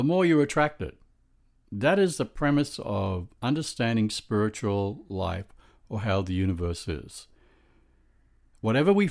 more you attract it. That is the premise of understanding spiritual life or how the universe is. Whatever we